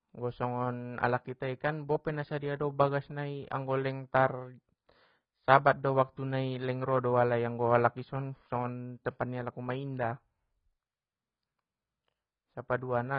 Anggo songon alak itai kan bope na sadia do bagas nai anggo leng na tarsabat do waktunai leng ro do alai, anggo alak i son songon depan ni alak umak indah, napadaua na